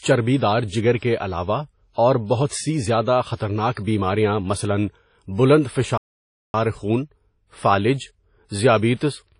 چربی دار جگر کے علاوه اور بهت سي زياده خطرناک بيمارياں مثلاً بلند فشار خون، فالج، ذيابيطس